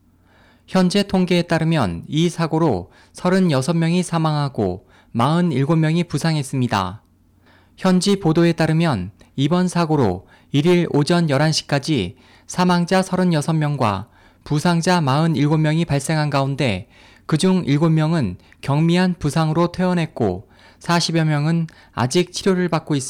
현재 통계에 따르면 이 사고로 36명이 사망하고 47명이 부상했습니다. 현지 보도에 따르면 이번 사고로 1일 오전 11시까지 사망자 36명과 부상자 47명이 발생한 가운데 그중 7명은 경미한 부상으로 퇴원했고 40여 명은 아직 치료를 받고